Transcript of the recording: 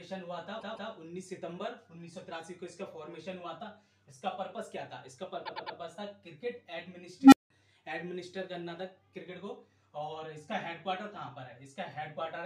हुआ था 19 सितंबर उन्नीस को इसका फॉर्मेशन हुआ था इसका पर्पस क्या था इसका पर्पस था क्रिकेट एडमिनिस्टर एडमिनिस्टर करना था क्रिकेट को और इसका हेडक्वार्टर कहाँ पर है इसका हेडक्वार्टर